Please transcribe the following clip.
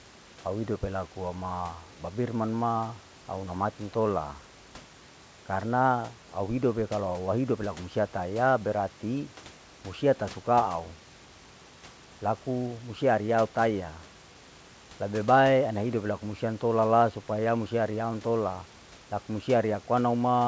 au hidope laku ama babirman ma au namat intola, karna au hidope kalau wa hidop laku munsia tanya berarti musia ta suka au, lebe bae ana hidope musian tolala supaya musia riau intila, laku musia riya kuanau ma,